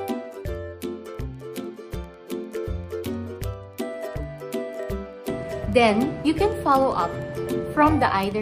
Then, you can follow up from the eye